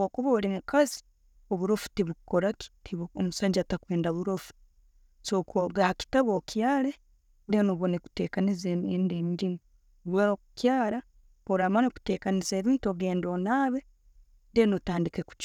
bwokuba olimukazi, oburofu tebukukoraki, omusaijjs takwenda burofu. Sooka oruge hakitabu okyare then obone kutekaniza endi emirimu. Mara kukyala, bworamara kutekaniza ebintu ogenda onabe, then otandike